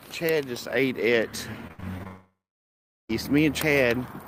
Chad just ate it. keys. Me and Chad.